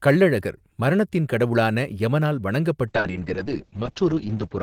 கள்ளழகர் மரணத்தின் கடவுளான யமனால் வணங்கப்பட்டார் என்கிறது மற்றொரு இந்து